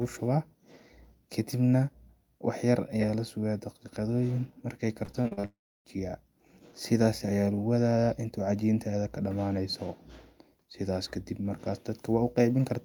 shubaa ,kadibna waxyar ayaa la sugaa daqiiqadoyin markeey karto neh waa dajiyaa ,sidaasi ayaa lagu wadayaa intuu cajiintaadi kadhamaneyso ,sidaas kadib markaas dadka waa u qeybin kartaa